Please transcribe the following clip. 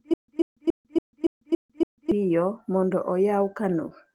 mapiyo mondo oywa kano